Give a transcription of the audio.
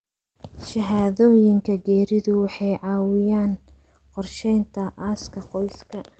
Shahaadooyinka geeridu waxay caawiyaan qorsheynta aaska qoyska.